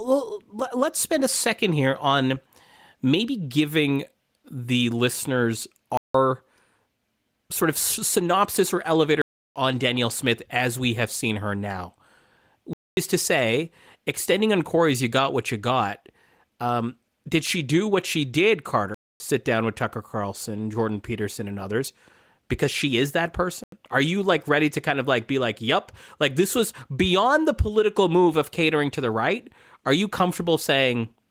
Well, let's spend a second here on maybe giving the listeners our sort of synopsis or elevator on Danielle Smith as we have seen her now, which is to say, extending on Corey's You Got What You Got. Um, did she do what she did, Carter? Sit down with Tucker Carlson, Jordan Peterson, and others because she is that person? Are you like ready to kind of like be like, "Yep, like this was beyond the political move of catering to the right"? Are you comfortable saying